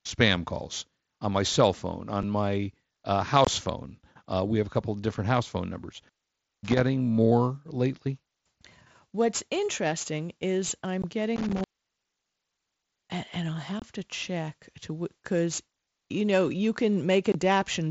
spam calls on my cell phone, on my uh, house phone. Uh, we have a couple of different house phone numbers. getting more lately? What's interesting is I'm getting and, I'll have to check to because you know you can make adaptions